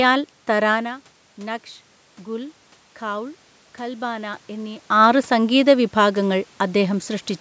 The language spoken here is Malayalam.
ഖയാൽ, തരാന, നഖ്ഷ്, ഗുൽ, ഖൗൾ, ഖൽബാന എന്നീ ആറ് സംഗീത വിഭാഗങ്ങൾ അദ്ദേഹം സൃഷ്ടിച്ചു.